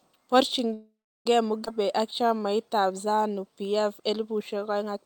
Borchinge Mugabe ak chamit ab Zanu-PF 2018